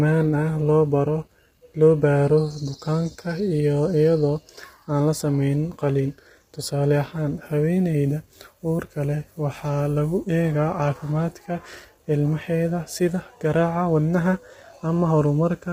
ammaan ah loo baaro bukaanka iyadoo aan la sameyn qalliin. Tusaale ahaan, haweeneyda uurka leh waxaa lagu eegaa caafimaadka ilmaheeda, sida garaaca wadnaha ama horumarka